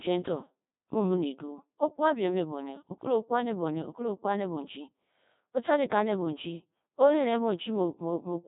onyincheng to mu mu ne edu o-kwa ng biem ne bone, okire o-kwan ng ne bone, okire o kwa ng ne bonchi, o-tca dyikan ne bonchi o-ri ng erenge bonchi mu o